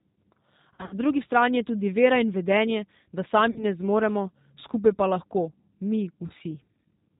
A na drugi strani je tudi vera in vedenje, da sami ne zmoremo, skupaj pa lahko, mi vsi.